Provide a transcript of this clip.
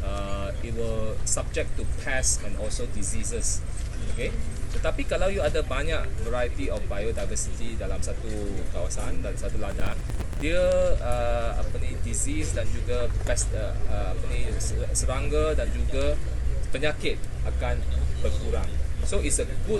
uh, it will subject to pests and also diseases. Okay. Tetapi kalau you ada banyak variety of biodiversity dalam satu kawasan dan satu ladang, dia uh, apa ni disease dan juga pest uh, uh apa ni serangga dan juga penyakit akan berkurang. So it's a good